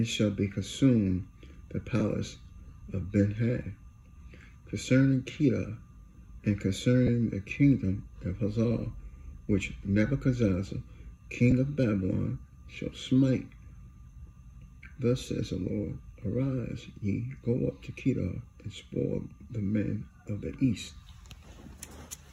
shall be consumed the palace of Benhad. Concerning Kedar, and concerning the kingdom of Hazor, which Nebuchadnezzar, king of Babylon, shall smite. Thus says the Lord, Arise, ye, go up to Kedar, and spoil the men of the east.